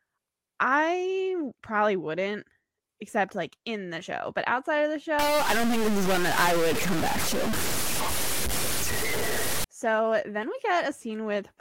I probably wouldn't except like in the show. But outside of the show, I don't think this is one that I would come back to. So then we get a scene with